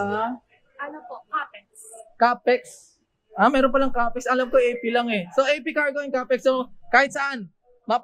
Saka? Ano po, CAPEX. CAPEX ah, meron palang CAPEX. Alam ko AP lang eh. So AP cargo and CAPEX. So kahit saan,